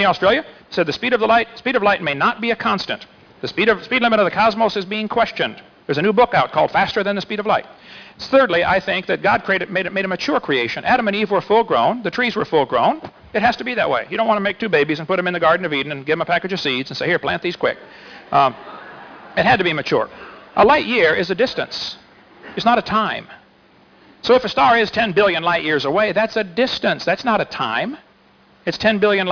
Australia, said the speed of, the light, speed of light may not be a constant. The speed, of, speed limit of the cosmos is being questioned. There's a new book out called Faster Than the Speed of Light. Thirdly, I think that God created, made, made a mature creation. Adam and Eve were full grown. The trees were full grown. It has to be that way. You don't want to make two babies and put them in the Garden of Eden and give them a package of seeds and say, here, plant these quick. Um, it had to be mature. A light year is a distance. It's not a time. So if a star is 10 billion light years away, that's a distance. That's not a time. It's 10 billion